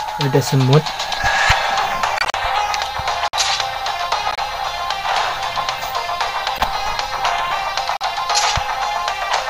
ada semut.